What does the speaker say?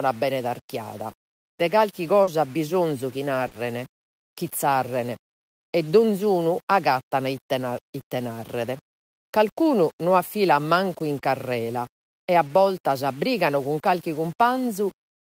bene tarchiada, de carchi cosa bisonzu chi narren, chi e donz'unu agattan ite narrere. Carchi unu no affilat mancu in carrera e a bortas brigat cun carchi cumpanzu